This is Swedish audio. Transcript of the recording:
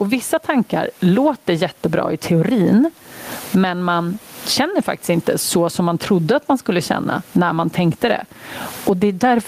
Och vissa tankar låter jättebra i teorin, men man känner faktiskt inte så som man trodde att man skulle känna när man tänkte det. Och det är därför